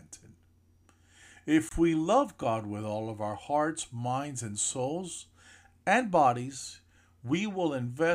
granted. If we love God with all of our hearts, minds, and souls, and bodies, we will invest